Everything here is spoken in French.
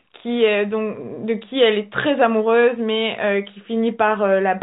qui, euh, donc, de qui elle est très amoureuse, mais euh, qui finit par euh, la